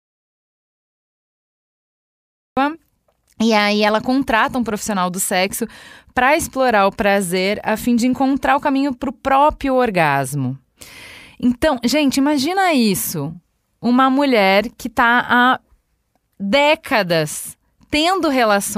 e aí ela contrata um profissional do sexo para explorar o prazer a fim de encontrar o caminho para o próprio orgasmo. Então, gente, imagina isso. Uma mulher que está há décadas tendo relações